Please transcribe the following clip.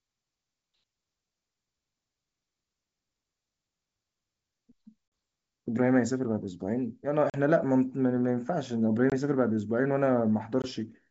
ابراهيم هيسافر بعد اسبوعين انا احنا لا ما, ما ما ينفعش ان ابراهيم يسافر بعد اسبوعين وانا ما احضرش